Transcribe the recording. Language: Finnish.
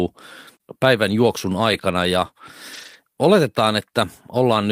päivän juoksun aikana ja oletetaan, että ollaan